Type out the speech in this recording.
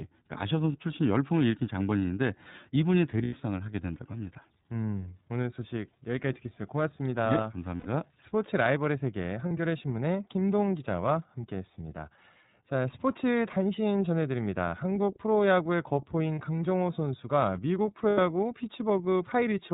그러니까 아시아 선수 출신 열풍을 일으킨 장본인인데 이분이 대리 수상을 하게 된다고 합니다. 음, 오늘 소식 여기까지 듣겠습니다. 고맙습니다. 예, 감사합니다. 스포츠 라이벌의 세계 한겨레 신문의 김동 기자와 함께했습니다. 자, 스포츠 단신 전해드립니다. 한국 프로야구의 거포인 강정호 선수가 미국 프로야구 피츠버그 파이리치와